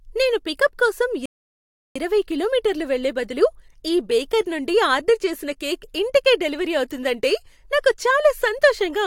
నేను పికప్ కోసం ఇరవై కిలోమీటర్లు వెళ్ళే బదులు ఈ బేకర్ నుండి ఆర్డర్ చేసిన కేక్ ఇంటికే డెలివరీ అవుతుందంటే నాకు చాలా సంతోషంగా